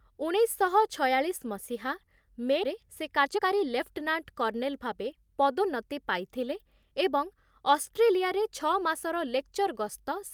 ଉଣେଇଶଶହ ଛୟାଳଳିଶ ମସିହା, ମେ ସେ କାର୍ଯ୍ୟକାରୀ ଲେଫ୍ଟନାଣ୍ଟ କର୍ଣ୍ଣେଲ ଭାବେ ପଦୋନ୍ନତି ପାଇଥିଲେ ଏବଂ ଅଷ୍ଟ୍ରେଲିଆରେ ଛଅ ମାସର ଲେକ୍‌ଚର୍‌ ଗସ୍ତ